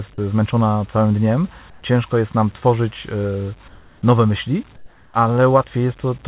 jest zmęczona całym dniem, ciężko jest nam tworzyć e, nowe myśli, ale łatwiej jest to, to,